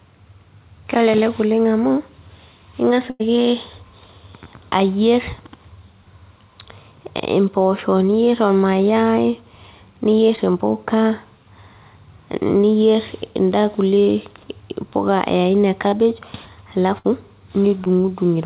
Kelelek oleng amu, ing'asa ake ayier impoosho niyier ormayai, niyier impuka, niyier kunda kulie puka e aina cabbage, alafu, nidung'dung